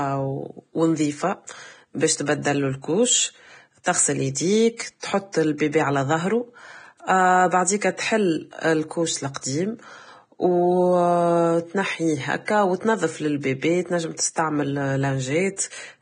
ونظيفة باش تبدلوا الكوش تغسل إيديك تحط البيباه على ظهره اا بعديكة تحل الكوش الأقديم وتنحيه هكا وتنظف للبيباه تنجم تستعمل لانجات